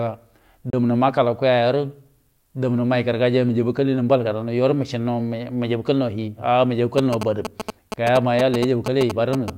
ya damno mukalau kuwoye damuno mai gargaji yu bal gadan muja bakal mujabakalno hi wo badim